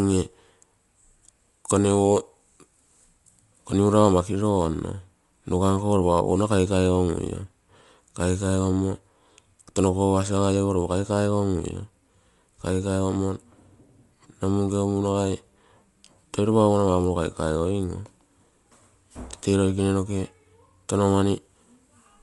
Unge konigurago ama kirogonno, ruka nkogo lopa ouougana kaikaigongui, kaikaigommo tono koogasigai ogo lopa ronrogangui, nomu nkeu muu nagai to lopa ouougana maumorilo kaikaigoin oo, tee roikene noke tono mani